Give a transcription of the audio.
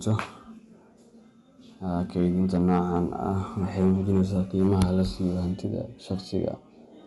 Keydinta noocan ah waxay muujinaysaa qiimaha la siiyo hantida shaqsiga